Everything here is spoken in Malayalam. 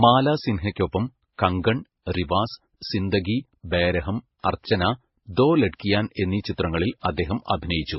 മാലാ സിൻഹയ്ക്കൊപ്പം 'കങ്കൺ', 'റിവാസ്', 'സിന്ദഗി', 'ബേരഹം', 'അർച്ചന', 'ദോ ലഡ്കിയാൻ' എന്നീ ചിത്രങ്ങളിൽ അദ്ദേഹം അഭിനയിച്ചു.